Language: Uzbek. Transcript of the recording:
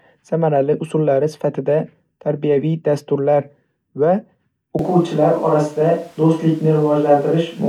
samarali usullari sifatida tarbiyaviy dasturlar va o‘quvchilar orasida do‘stlikni rivojlantirish